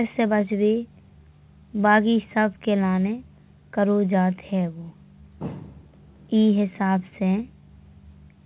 से बचबे बाकी सबके लाने करो जात हैंगो। ई हिसाब से